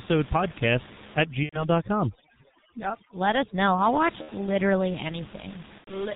episode podcast at gmail.com. Yep. Let us know. I'll watch literally anything.